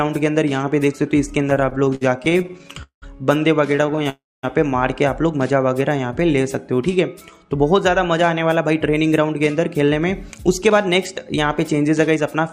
ground के अंदर यहाँ पे देख सकते हो इसके अंदर आप लोग जाके बंदे वगैरह को यहाँ पे मार के आप लोग मज़ा वगैरह यहाँ पे ले सकते हो ठीक है तो बहुत ज़्यादा मज़ा आने वाला भाई ट्रेनिंग ग्राउंड के अंदर खेलने में उसके बाद नेक्स्ट यहाँ पे चेंजेस है गाइज अपना